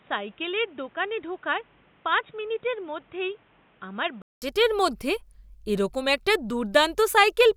সাইকেলের দোকানে ঢোকার পাঁচ মিনিটের মধ্যেই আমার বাজেটের মধ্যে এরকম একটা দুর্দান্ত সাইকেল